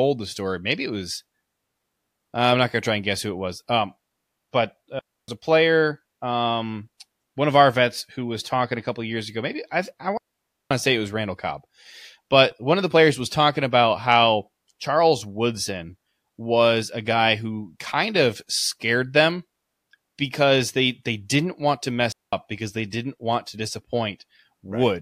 told the story. Maybe it was. Uh, I'm not going to try and guess who it was. Um, but uh, was a player, um, one of our vets, who was talking a couple years ago. Maybe I, I want, want to say it was Randall Cobb, but one of the players was talking about how Charles Woodson was a guy who kind of scared them because they they didn't want to mess up because they didn't want to disappoint right. Wood